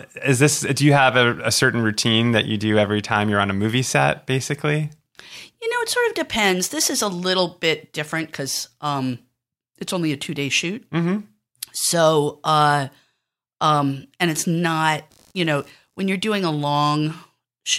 is this? Do you have a, a certain routine that you do every time you're on a movie set, basically? You know, it sort of depends. This is a little bit different because um, it's only a two day shoot. Mm-hmm. So, uh, um, and it's not, you know, when you're doing a long